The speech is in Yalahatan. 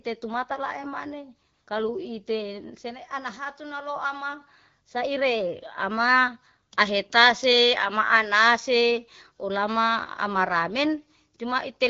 itetumata lae maneh kalu ite sene anahatu naloa ma saire ama ahetase ama anase olama amaren. Cuma